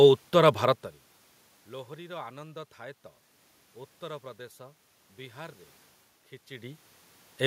ଓ ଉତ୍ତର ଭାରତରେ ଲୋହ୍‌ରୀର ଆନନ୍ଦ ଥାଏ ତ ଉତ୍ତର ପ୍ରଦେଶ, ବିହାରରେ ଖିଚଡ଼ୀ